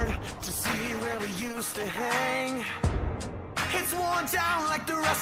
we used to hang It's worn down like the rest